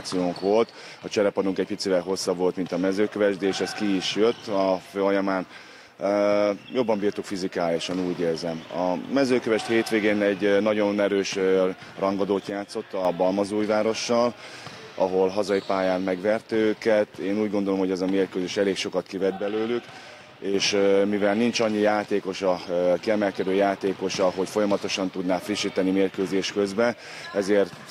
variációnk volt, a cserepadunk egy picivel hosszabb volt, mint a mezőkövesd, és ez ki is jött a folyamán. Uh, jobban bírtuk fizikálisan, úgy érzem. A mezőkövest hétvégén egy nagyon erős rangadót játszott a Balmazújvárossal, ahol hazai pályán megverte őket. Én úgy gondolom, hogy ez a mérkőzés elég sokat kivett belőlük és mivel nincs annyi játékosa, kiemelkedő játékosa, hogy folyamatosan tudná frissíteni mérkőzés közben, ezért